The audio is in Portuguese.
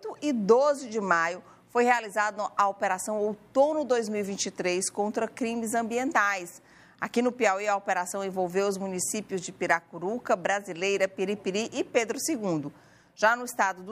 e 12 de maio, foi realizada a Operação Outono 2023 contra crimes ambientais. Aqui no Piauí, a operação envolveu os municípios de Piracuruca, Brasileira, Piripiri e Pedro II. Já no estado do